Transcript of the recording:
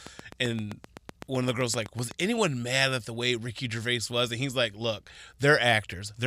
and one of the girls like, was anyone mad at the way Ricky Gervais was? And he's like, look, they're actors. They're